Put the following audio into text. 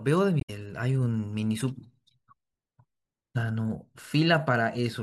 veo de mi el, hay un mini sea, no, fila para eso.